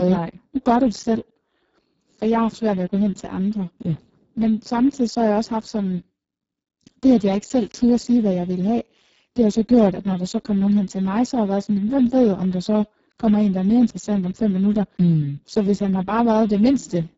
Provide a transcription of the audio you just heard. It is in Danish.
noget. Nej. Nu gør du det selv. For jeg har haft svært ved at gå hen til andre. Ja. Men samtidig så har jeg også haft sådan, det at jeg ikke selv turde sige, hvad jeg ville have, det har så gjort, at når der så kom nogen hen til mig, så har jeg været sådan lidt, hvem ved, om der så kommer en, der er mere interessant om fem minutter. Mm. Så hvis han har bare været det mindste